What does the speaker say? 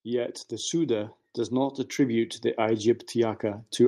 Yet the Suda does not attribute the "Aegyptiaca" to either